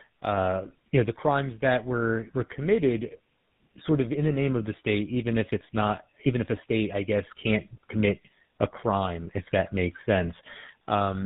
uh, you know the crimes that were were committed sort of in the name of the state, even if it's not, even if a state, I guess, can't commit a crime, if that makes sense. Um,